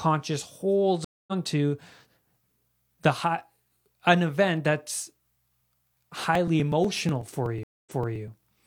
unconscious holds on to the high, an event that's highly emotional for you